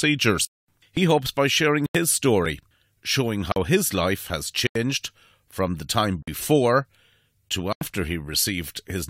procedures. He hopes by sharing his story showing how his life has changed from the time before to after he received his